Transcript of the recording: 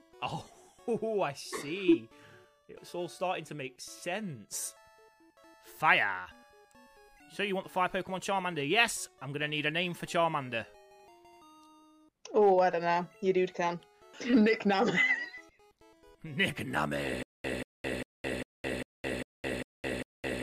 Oh, I see. It's all starting to make sense. Fire. So you want the fire Pokemon Charmander? Yes. I'm going to need a name for Charmander. Oh, I don't know. You dude can. Nick Nami. Nick Nami.